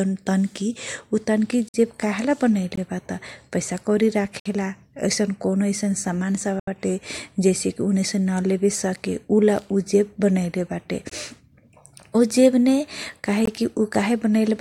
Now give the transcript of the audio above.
त उ तन्की जेब कहेला बनाएले बात पैसा कौडी राखेला ऐसने कौनो समान बाटे जैसेकी उहे से नलेबेके सकी उहेला उ जेब बनाइले बाटे ऊ जब मे काहेकी बनाइले